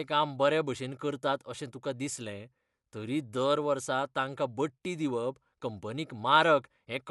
काम बरे भशेन करतात अशें तुका दिसलें, तरी दर वर्सा तांकां बडटी दिवप कंपनीक मारक हें